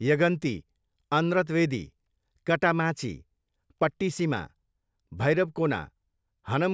Yaganti, Antarvedi, Katamanchi, Pattiseema, Bhairavakona,